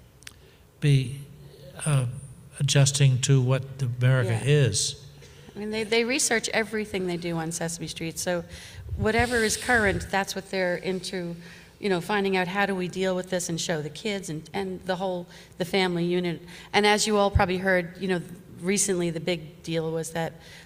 be. Uh, adjusting to what America yeah. is. I mean, they, they research everything they do on Sesame Street, so whatever is current, that's what they're into, you know, finding out how do we deal with this and show the kids and, and the whole, the family unit. And as you all probably heard, you know, recently the big deal was that